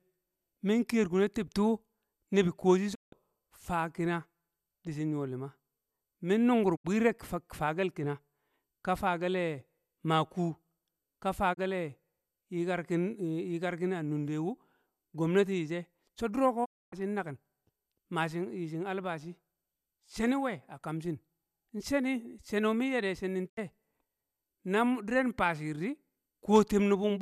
min kiyer kune tib tuu nibi kuwo shi faa kina, di shi nyo lima, min nungur bwiir e fa faa kel kina ka faa fele maa kuu, ka faa ku yikar kin yikar kin a nunde wu gomnati yi she. So duro ko mashir nakin, mashin yi shin albashi, sheni nwe a kam shin, nsheni, min ye de shenio she nte, na- mu na dire nfaa shiir di, ku wo tub nubu